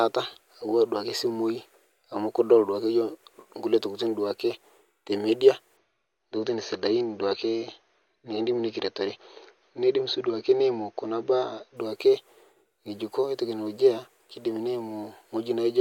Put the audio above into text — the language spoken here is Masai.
etaata atuwaa duake simui amu kudol duake yooh nkulie tokitin duake te media ntokitin sidain duake nikindim nikiretore neidim sii duake neimu kuna baa duake nyejuko eteknologia keidim neimu nghoji neijo